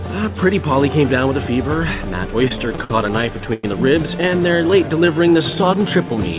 Uh, pretty Polly came down with a fever, Matt Oyster caught a knife between the ribs, and they're late delivering the sodden triple meat.